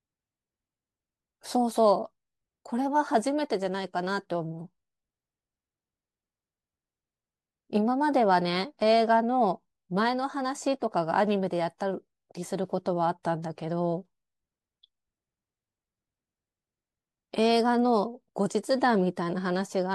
そうそう。これは初めてじゃないかなって思う。今まではね、映画の前の話とかがアニメでやったりすることはあったんだけど、映画の後日談みたいな話が